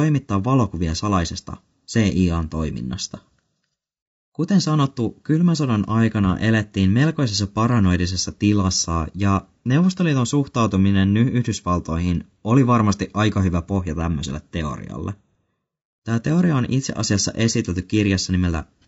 toimittaa valokuvia salaisesta CIAn toiminnasta. Kuten sanottu, kylmän sodan aikana elettiin melkoisessa paranoidisessa tilassa ja Neuvostoliiton suhtautuminen nyt Yhdysvaltoihin oli varmasti aika hyvä pohja tämmöiselle teorialle. Tämä teoria on itse asiassa esitelty kirjassa nimellä